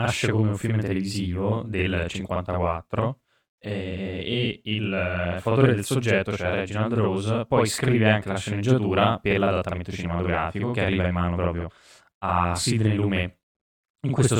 nasce come un film televisivo del 54 e, eh, e il, il eh, fautore del soggetto, cioè Reginald Rose, poi scrive anche la sceneggiatura per l'adattamento cinematografico che arriva in mano proprio a Sidney Lumet in questo